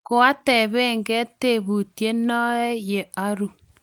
koateben gei tebutit noe ye arue